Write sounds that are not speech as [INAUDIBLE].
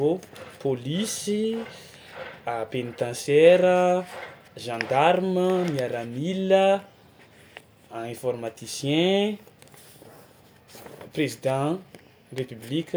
pôlisy, [NOISE] a pénitentiaire a, [NOISE] gendarme, miaramila, a informaticien, président république,